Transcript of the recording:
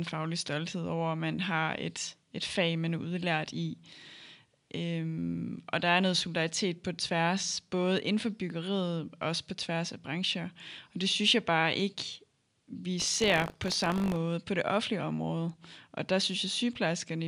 faglig stolthed over, at man har et, et fag, man er udlært i. Øhm, og der er noget solidaritet på tværs, både inden for byggeriet, og også på tværs af brancher. Og det synes jeg bare ikke, vi ser på samme måde på det offentlige område. Og der synes jeg, at sygeplejerskerne i